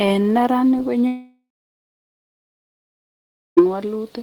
En neranik konyolu walutik